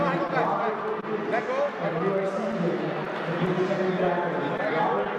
Side.